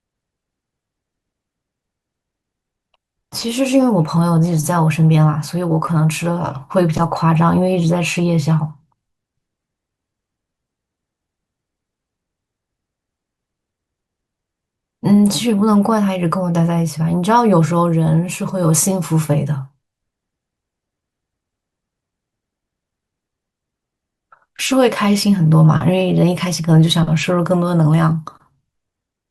其实是因为我朋友一直在我身边啦，所以我可能吃的会比较夸张，因为一直在吃夜宵。嗯，其实也不能怪他一直跟我待在一起吧，你知道有时候人是会有幸福肥的。是会开心很多嘛，因为人一开心，可能就想摄入更多的能量，